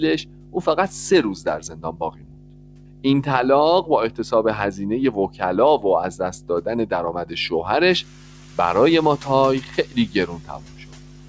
او فقط سه روز در زندان باقی موند این طلاق با احتساب هزینه وکلا و از دست دادن درآمد شوهرش برای ماتای خیلی گرون تموم شد